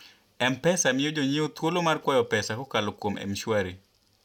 M-Pesa miyo jonyiewo thuolo mar kwayo pesa kokalo kuom M-Shwari.